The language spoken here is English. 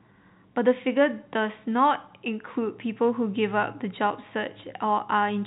but the figure does not include people who give up the job search or are in